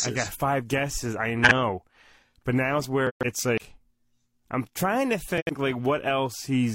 I got five guesses. I know, but now's where it's like I'm trying to think like what else he's